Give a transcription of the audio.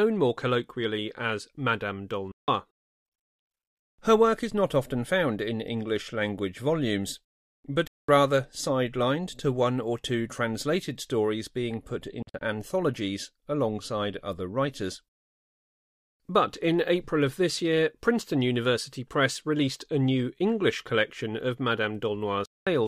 known more colloquially as Madame d'Aulnoy. Her work is not often found in English language volumes, but rather sidelined to one or two translated stories being put into anthologies alongside other writers. But in April of this year, Princeton University Press released a new English collection of Madame d'Aulnoy's tales,